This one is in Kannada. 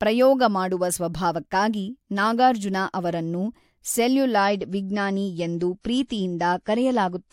ಪ್ರಯೋಗ ಮಾಡುವ ಸ್ವಭಾವಕ್ಕಾಗಿ ನಾಗಾರ್ಜುನ ಅವರನ್ನು ಸೆಲ್ಯುಲಾಯ್ಡ್ ವಿಜ್ಞಾನಿ ಎಂದು ಪ್ರೀತಿಯಿಂದ ಕರೆಯಲಾಗುತ್ತಿತ್ತು.